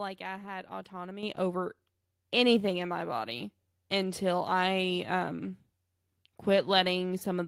like I had autonomy over anything in my body until I um, quit letting some of